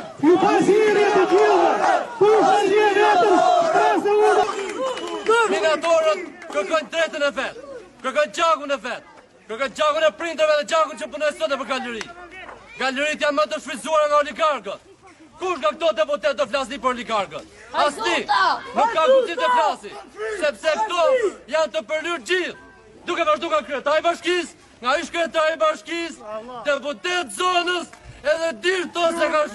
gladiatorët kërkojnë drejtën e vetë, kërkojnë gjakun e vetë, kërkojnë gjakun e printërve dhe gjakun që punojnë sotë për galerit. Galerit janë më të shfrizuar nga oligarkët. Kush nga këto deputet do flasni për oligarkët? Asti, më ka këtë të flasi, sepse këto janë të përlyrë gjithë. Duke vazhdu ka kretaj bashkis, nga ish kretaj bashkis, deputet zonës edhe dirë të se ka